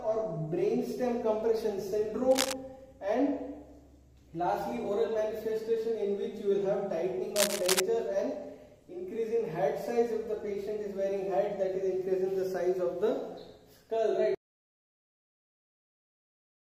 or brainstem compression syndrome and Lastly, oral manifestation in which you will have tightening of denture and increase in head size if the patient is wearing hat that is increasing the size of the skull, right?